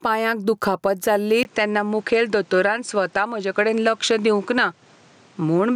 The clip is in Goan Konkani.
पांयाक दुखापत जाल्ली तेन्ना मुखेल दोतोरान स्वता म्हजेकडेन लक्ष दिवंक ना म्हूण